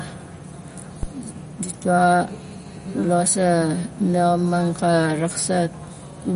ditwa gu los naxamang ka raksaat gu